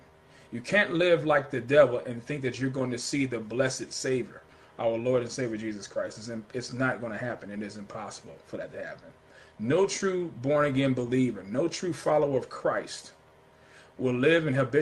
You can't live like the devil and think that you're going to see the blessed Savior our Lord and Savior Jesus Christ. It's, in, it's not going to happen. It is impossible for that to happen. No true born again believer, no true follower of Christ will live in habitual